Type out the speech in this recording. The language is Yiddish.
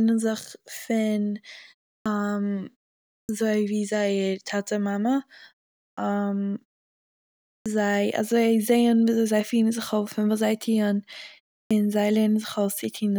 זיך פון אזוי ווי זייער טאטע מאמע זיי אזוי זיי זעהן ווי אזוי זיי פירן זיך אויף און וואס זיי טוהן און זיי לערנען זיך אויס צו טוהן די